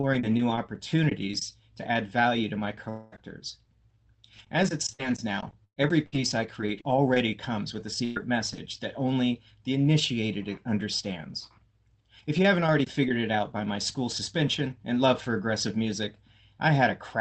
the new opportunities to add value to my collectors. As it stands now, every piece I create already comes with a secret message that only the initiated understands. If you haven't already figured it out by my school suspension and love for aggressive music, I had a crap